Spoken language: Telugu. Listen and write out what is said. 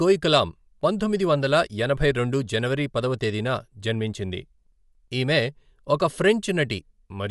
కోయికలాం పంతొమ్మిది వందల ఎనభై రెండు జనవరి పదవ తేదీన జన్మించింది, ఈమె ఒక ఫ్రెంచ్ నటి